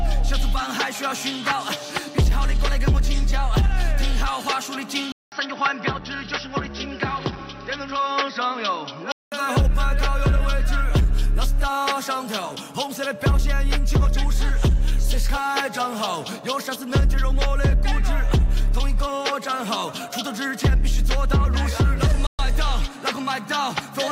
需要寻找，运气好的过来跟我请教。听好，话术的紧要，三句环标志就是我的警告。电动车上游，我坐在后排靠右的位置。钥匙打上头，红色的标签引起我注视。随时开账号，有啥子能进入我的固执。同一个战壕，出头之前必须做到如是。老壳买到，老壳买到，飞黄